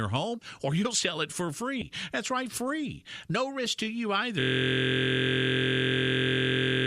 home, or you'll sell it for free. That's right, free. No risk to you either.